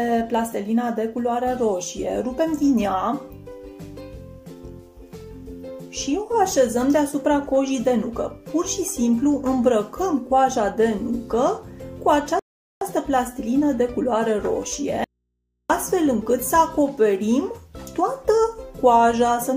plastelina de culoare roșie. Rupem din ea și o așezăm deasupra cojii de nucă. Pur și simplu îmbrăcăm coaja de nucă cu această plastilină de culoare roșie, astfel încât să acoperim toată coaja, să